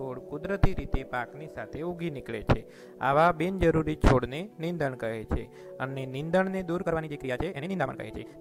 છોડ કુદરતી રીતે પાકની સાથે ઉગી નીકળે છે આવા બિનજરૂરી છોડને નિંદણ કહે છે અને નિંદણને દૂર કરવાની જે ક્રિયા છે એને નિંદામણ કહે છે